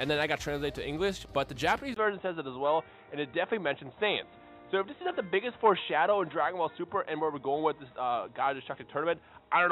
and then I got translated to English. But the Japanese version says it as well, and it definitely mentions Saiyans. So if this is not the biggest foreshadow in Dragon Ball Super and where we're going with this uh, God Destruction Tournament, I don't